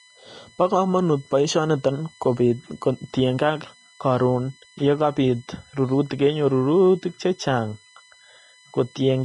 bo komonut boisho niton kobit kotiengee ak koron yekabit rurutik kenyoru rurutik chechang kotiengee